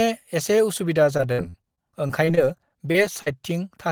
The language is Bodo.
एसे उसुबिदा जादों, ओंखायनो बे साइडथिं